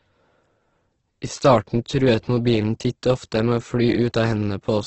I starten truet mobilen titt og ofte med å fly ut av hendene på